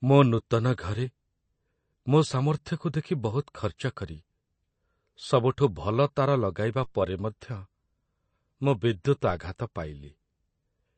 ମୋ ନୂତନ ଘରେ ମୋ ସାମର୍ଥ୍ୟକୁ ଦେଖି ବହୁତ ଖର୍ଚ୍ଚ କରି ସବୁଠୁ ଭଲ ତାର ଲଗାଇବା ପରେ ମଧ୍ୟ ମୁଁ ବିଦ୍ୟୁତ ଆଘାତ ପାଇଲି,